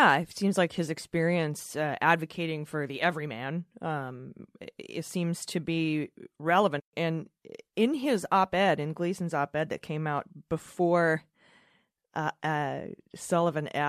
Yeah, it seems like his experience uh, advocating for the everyman um, it seems to be relevant. And in his op-ed, in Gleeson's op-ed that came out before uh, uh, Sullivan